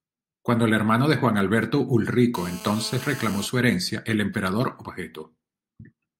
Cuando el hermano de Juan Alberto Ulrico entonces reclamó su herencia, el emperador objetó.